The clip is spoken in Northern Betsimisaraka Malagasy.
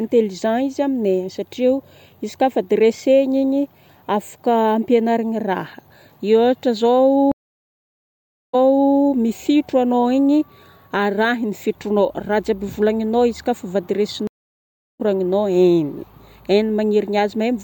intelligent izy aminai agny satria izy kafa dressegny igny afaka ampianarigny raha.ôhatra zao mifiotra anao igny, arahany fiotronao ra jiaby volagninao izy ka fa voadresinao koragninao hainy, hainy magnerigna azy mahay